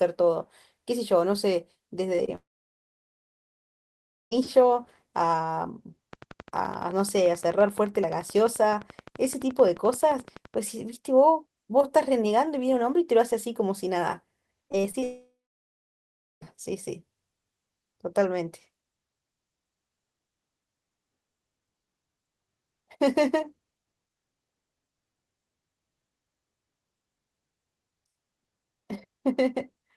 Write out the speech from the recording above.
hacer todo. ¿Qué sé yo? No sé, desde tornillo a, a, no sé, a cerrar fuerte la gaseosa, ese tipo de cosas. Pues, sí, viste, vos, vos estás renegando y viene un hombre y te lo hace así como si nada. Eh, sí, Sí, sí, totalmente.